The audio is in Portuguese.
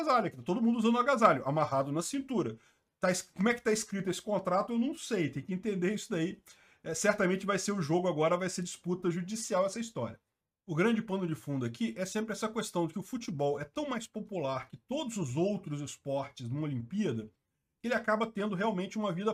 agasalho aqui, tá todo mundo usando o agasalho, amarrado na cintura. Tá, como é que tá escrito esse contrato? Eu não sei, tem que entender isso daí. É, certamente vai ser o jogo agora, vai ser disputa judicial essa história. O grande pano de fundo aqui é sempre essa questão de que o futebol é tão mais popular que todos os outros esportes numa Olimpíada ele acaba tendo realmente uma vida